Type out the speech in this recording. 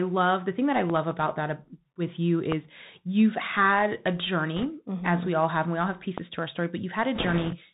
love the thing that I love about that uh, with you is you've had a journey, mm-hmm. as we all have, and we all have pieces to our story, but you've had a journey